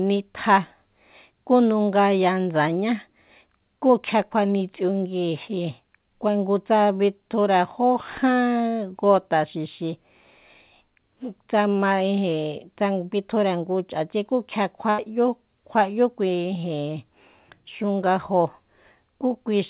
nitja kú nungaya ndsaña kú kjia kjuanits’iunguiji kua ngu tsa butjure jo jan gota xixi tsa ma ijin tsa btitjure ngu ch’achi kú kjia kjua’yu kjua’yu kui ijin xungajo kú kui